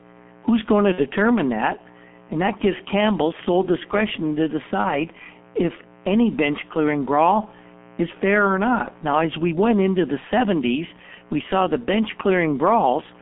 Who's going to determine that? And that gives Campbell sole discretion to decide if any bench clearing brawl is fair or not. Now, as we went into the 70s, we saw the bench clearing brawls